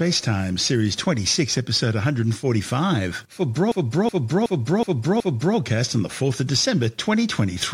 Spacetime, Series 26, Episode 145, for broadcast on the 4th of December 2023.